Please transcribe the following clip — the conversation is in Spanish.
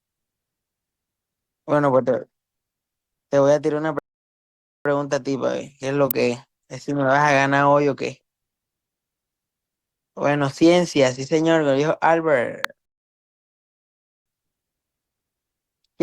Bueno, pues Te voy a tirar una pregunta a ti, para ver qué es lo que es. Es si me vas a ganar hoy o qué. Bueno, ciencia, sí señor, lo dijo Albert.